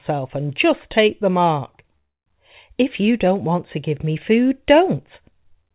yourself and just take the mark. If you don't want to give me food, don't.